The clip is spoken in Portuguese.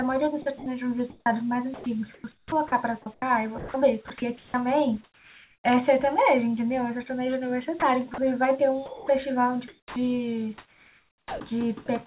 maioria dos sertanejos universitários mais antigos, se você colocar pra tocar, eu vou saber, porque aqui também é sertanejo, entendeu? É sertanejo universitário. Inclusive, vai ter um festival de, de, de